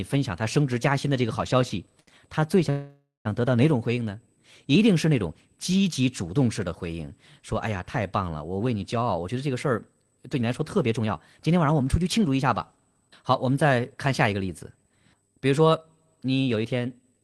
分享他升职加薪的这个好消息，他最想得到哪种回应呢？一定是那种积极主动式的回应，说：“哎呀，太棒了，我为你骄傲，我觉得这个事儿。”对你来说特别重要。今天晚上我们出去庆祝一下吧。好，我们再看下一个例子。比如说，你有一天